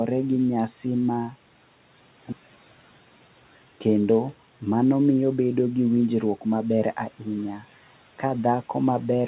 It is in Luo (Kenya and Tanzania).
gi nyasi ma kendo mano miyo obedo gi winjruok maber ahinya. Ka dhako maber